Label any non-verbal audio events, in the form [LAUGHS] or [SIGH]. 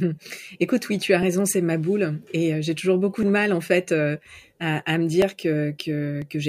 [LAUGHS] Écoute, oui, tu as raison, c'est ma boule. Et j'ai toujours beaucoup de mal, en fait, à, me dire que j'ai